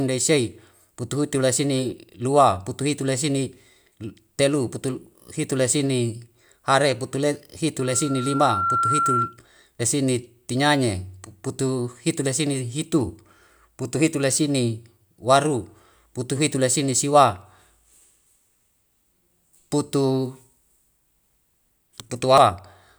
laisei, putuhitu laisine lua, putuhitu laisine telu, putuhitu laisine hare, putuhitu laisine lima, putuhitu laisine tinaine, putuhitu laisine hitu, putuhitu laisine waru, putuhitu laisine siwa, putuwaru.